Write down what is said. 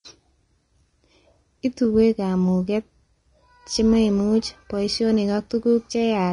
Ituyee kamuget, chememuch, boishonik ak tuguk cheyaach